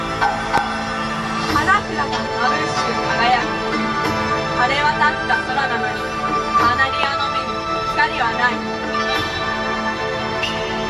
花札がまぶしく輝く晴れ渡った空なのにカナリアの目に光はない